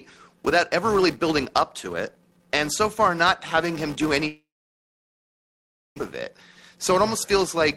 without ever really building up to it. And so far, not having him do anything of it. So it almost feels like